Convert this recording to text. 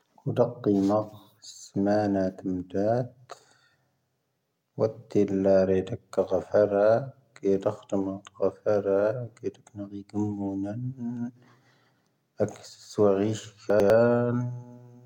ʻⵓⴷⴰⴽⵉⵎⴰⴽ ʻⵙⵎⴰⴰⵏⴰ ʻⵜⵎⴷāⵜ. ʻⵡⴰⴷⴷⵉⵍⴰ ʻⵔⴻⴷⵢⴷⴰⴽⴰ ʻⴳⵀⴰⴼⴰⵔⴰ. ʻⵇⴻⴷⴰⴽⵀⵜⴰⵎⴰ ʻⴳⵀⴰⴼⴰⵔⴰ. ʻⵇⴻⴷⴰⴽⵀⵜⴰⵏⴰ ʻⴳⵉⵎⵎoⵓⵏⴰⵏ. ʻⴰⴽⴽⵙⵓ ʻⵓⵇⵉⵙⵀⴰⵏ.